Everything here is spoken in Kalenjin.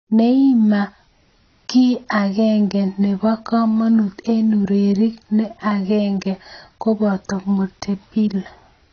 Neymar o ki akenge ne bo komonut eng urerie ne ang'er koboto Montepillir.